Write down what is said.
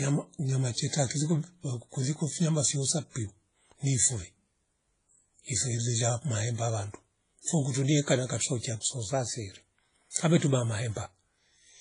Viyamo unyama cheta kilulu doku kulikwe fyama fiyosapio ni fuwe ifwelela mahemba wandu fungutunide kada katrocha kusoza sere kavetuba mahemba